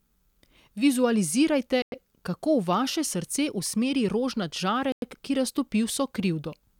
Vizualizirajte, kako v vaše srce usmeri rožnat žarek, ki raztopi vso krivdo.